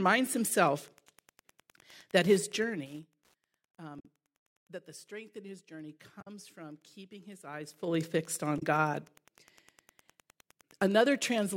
reminds himself that his journey, um, that the strength in his journey comes from keeping his eyes fully fixed on God another translation